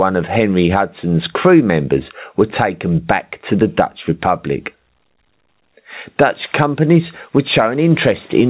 one of Henry Hudson's crew members were taken back to the Dutch Republic. Dutch companies would show an interest in